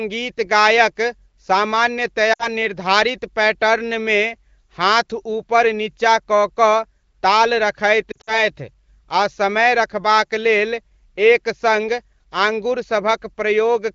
सङ्गीत गायक सामान्यतया निर्धारित पैटर्नमे हाथ ऊपर नीचा कऽ कऽ ताल रखैत छथि आ समय रखबाक लेल एक सङ्ग आँगुरसभक प्रयोग